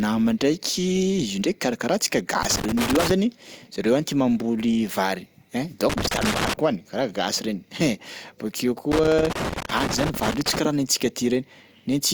ndraiky, izy io ndraiky karakaraha antsika gasy reny. Ndreo any zany, zareo any tia mamboly vary ein donc misy tanimbary koa any karaha gasy reny bakeo koa any zany varindreo tsy karaha ny antsika aty ireny, ny antsika